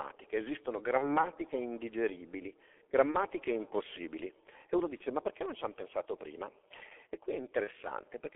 grammatiche. Esistono grammatiche indigeribili, grammatiche impossibili. E uno dice, ma perché non ci hanno pensato prima? E qui è interessante perché